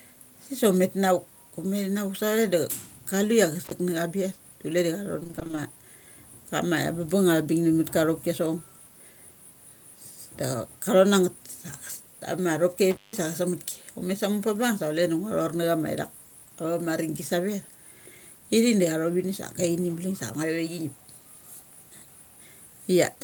Sip sa um met in namuk. Um met in amuk sa there da ka lu ia kasakna cha bi asds da chule da cha thon gama kama ba bung ava bik na makama thopki assa chong sta cha thon angngeth. Sa cha thopki da chasek matki. Um met sa muk pa bung sa chule da ngua thor na cha ma ithuk ama anningi save. Ithik sa athopini sa gaini sa ngave chi ngip ia